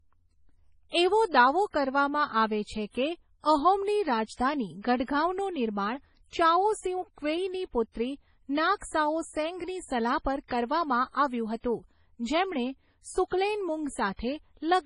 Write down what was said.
એવો દાવો કરવામાં આવે છે કે અહોમની રાજધાની ગઢગાંવનું નિર્માણ ચાઓ સિઉ ક્વેઈની પુત્રી નાગ સાઓ સેંગની સલાહ પર કરવામાં આવ્યું હતું, જેમણે સુકલેનમુંગ સાથે